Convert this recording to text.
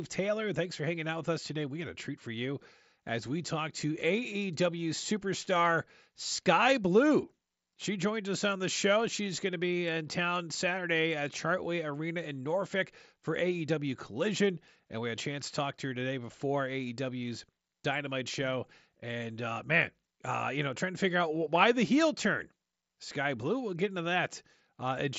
Taylor. Thanks for hanging out with us today. We got a treat for you as we talk to AEW superstar Skye Blue. She joins us on the show. She's going to be in town Saturday at Chartway Arena in Norfolk for AEW Collision. And we had a chance to talk to her today before AEW's Dynamite show. And uh, man, uh, you know, trying to figure out why the heel turn Skye Blue. We'll get into that uh, in